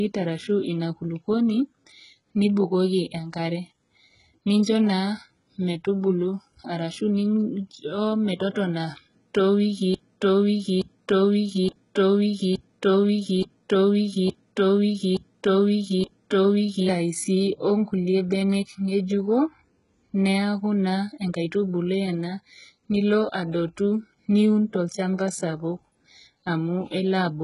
arashu ina kulukuoni nibukoki nincho naa metubulu arashu nincho metotona towikii neitai sii onkulie benek ng'ejuko neaku naa enkaitubului ena nilo adotu niun tolchamba sapuk amu elo